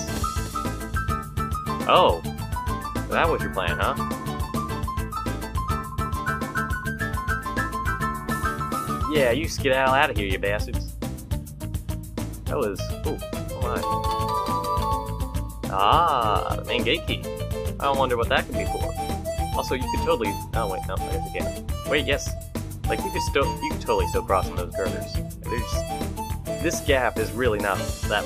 Oh. That was your plan, huh? Yeah, you skedaddle out of here, you bastards. That was... oh my. Ah, the main gate key. I wonder what that could be for. Also, you could totally... Oh, wait, no, there's a gap. Wait, yes. Like, you could still... You could totally still cross on those girders. There's... This gap is really not that